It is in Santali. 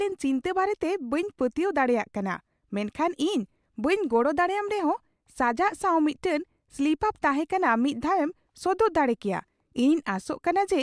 ᱞᱮᱱ ᱪᱤᱱᱛᱟᱹ ᱵᱟᱨᱮᱛᱮ ᱵᱟᱹᱧ ᱯᱟᱹᱛᱭᱟᱹᱣ ᱫᱟᱲᱮᱭᱟᱜ ᱠᱟᱱᱟ, ᱢᱮᱱᱠᱷᱟᱱ ᱤᱧ ᱵᱟᱹᱧ ᱜᱚᱲᱚ ᱫᱟᱲᱮᱭᱟᱢ ᱨᱮᱦᱚᱸ ᱥᱟᱡᱟᱜ ᱥᱟᱶ ᱢᱤᱫᱴᱟᱝ ᱥᱞᱤᱯᱼᱟᱯ ᱛᱟᱦᱮᱸ ᱠᱟᱱᱟ ᱢᱤᱫ ᱫᱷᱟᱣᱮᱢ ᱥᱚᱫᱚᱨ ᱫᱟᱲᱮ ᱠᱮᱭᱟ ᱾ ᱤᱧᱤᱧ ᱟᱸᱥᱚᱜ ᱠᱟᱱᱟ ᱡᱮ